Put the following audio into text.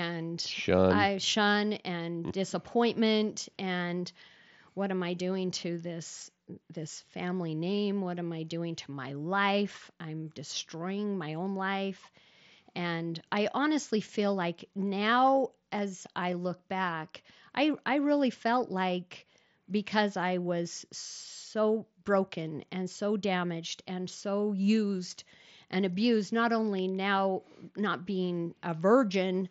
and shun, I shun and disappointment and what am I doing to this this family name? What am I doing to my life? I'm destroying my own life. And I honestly feel like now as I look back, I I really felt like because I was so broken and so damaged and so used and abused not only now not being a virgin